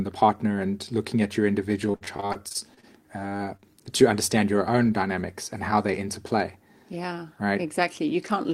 the partner and looking at your individual charts uh, to understand your own dynamics and how they interplay. Yeah. Right. Exactly. You can't